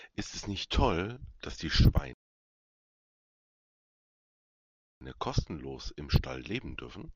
Ist es nicht toll, dass die Schweine kostenlos im Stall leben dürfen?